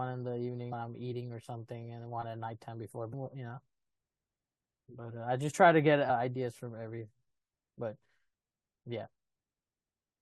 one in the evening when I'm eating or something, and one at nighttime before wh- you know. But uh, I just try to get uh, ideas from every, but yeah.